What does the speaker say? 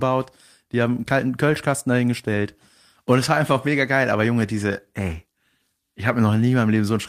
aufgebaut, die haben einen kalten Kölschkasten dahingestellt. Und es war einfach mega geil, aber Junge, diese, ey, ich habe mir noch nie in meinem Leben so einen